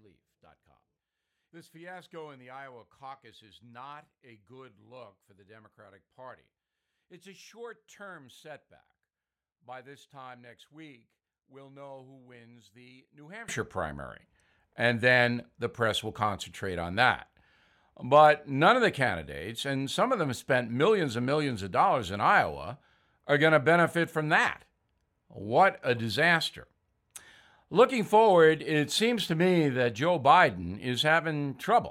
This fiasco in the Iowa caucus is not a good look for the Democratic Party. It's a short term setback. By this time next week, we'll know who wins the New Hampshire primary and then the press will concentrate on that. But none of the candidates, and some of them spent millions and millions of dollars in Iowa, are going to benefit from that. What a disaster. Looking forward, it seems to me that Joe Biden is having trouble